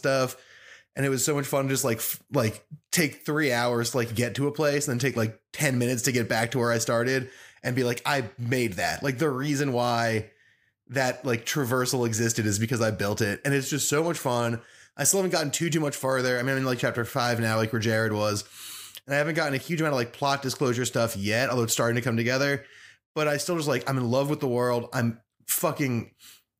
stuff. And it was so much fun to just like f- like take three hours to like get to a place and then take like ten minutes to get back to where I started and be like, I made that. Like the reason why that like traversal existed is because I built it. And it's just so much fun. I still haven't gotten too too much farther. I mean, I'm in like chapter five now, like where Jared was and I haven't gotten a huge amount of like plot disclosure stuff yet, although it's starting to come together. But I still just like I'm in love with the world. I'm fucking.